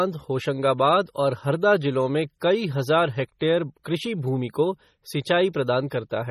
होशंगाबाद और हरदा जिलों में कई हजार हेक्टेयर कृषि भूमि को सिंचाई प्रदान करता